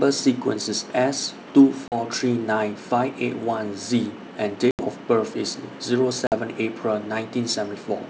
sequence IS S two four three nine five eight one Z and Date of birth IS Zero seven April nineteen seventy four